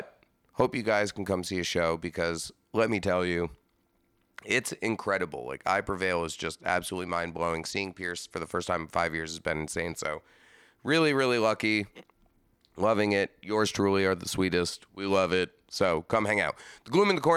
but hope you guys can come see a show because let me tell you, it's incredible. Like I Prevail is just absolutely mind blowing. Seeing Pierce for the first time in five years has been insane. So really, really lucky. Loving it. Yours truly are the sweetest. We love it. So come hang out. The Gloom in the Corner